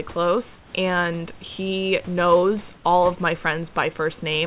close and he knows all of my friends by first name.